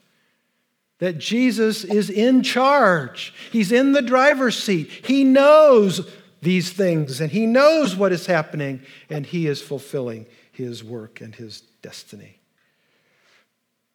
that Jesus is in charge, he's in the driver's seat. He knows these things and he knows what is happening and he is fulfilling his work and his destiny.